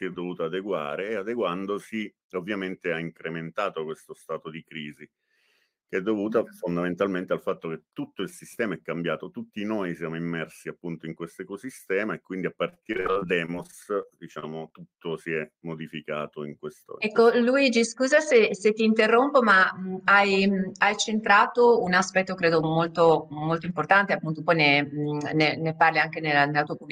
è dovuta adeguare e adeguandosi ovviamente ha incrementato questo stato di crisi che è dovuta fondamentalmente al fatto che tutto il sistema è cambiato, tutti noi siamo immersi appunto in questo ecosistema e quindi a partire dal demos, diciamo, tutto si è modificato in questo. Ecco, Luigi, scusa se, se ti interrompo, ma hai, hai, centrato un aspetto credo molto, molto importante, appunto poi ne, ne, ne parli anche nella, nella, tua